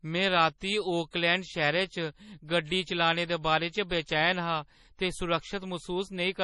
में रातीं ओकलैंड शैह्‌रै च गड्डी चलाने दे बारै बेचैन हा ते सुरक्खत मसूस नेईं हा